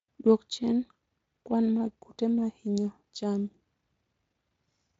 Dwok chien kwan mag kute ma hinyo chami